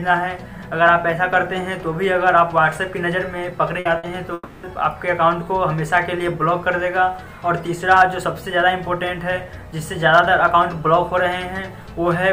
भेजना है अगर आप ऐसा करते हैं तो भी अगर आप व्हाट्सएप की नज़र में पकड़े जाते हैं तो व्हाट्सएप आपके अकाउंट को हमेशा के लिए ब्लॉक कर देगा और तीसरा जो सबसे ज़्यादा इम्पोर्टेंट है जिससे ज़्यादातर अकाउंट ब्लॉक हो रहे हैं वो है